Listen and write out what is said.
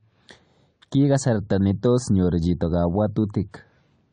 Ki kasarta nitoos nyor chito kabwatutik